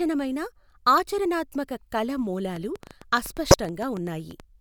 విలక్షణమైన, ఆచరణాత్మక కళ మూలాలు అస్పష్టంగా ఉన్నాయి.